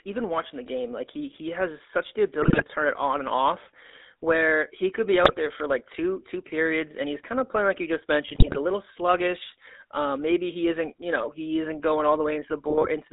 even watching the game like he he has such the ability to turn it on and off where he could be out there for like two two periods and he's kind of playing like you just mentioned he's a little sluggish uh, maybe he isn't you know he isn't going all the way into the board into